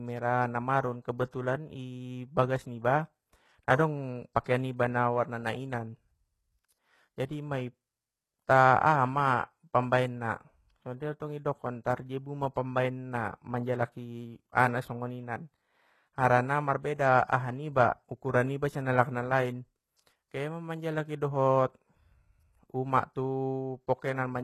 mera na marun kebutulan i bagas niba adong pakean niba na warna na inan, jadi ima i pa aha ma pambaenna, songondia tong idokon tar jebuma pambaenna manjalaki aha na songoninan harana marbeda aha niba ukuran niba sian alak na lain, kema manjalikina dohot umak tu pokenan